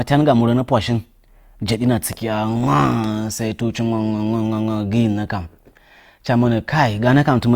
tyanga murənə pwashin jeɗina tsɨkya'a ngaa. Sai tunchi nga nga nga gɨi kam. Hɨcha monə ganə kam tɨmə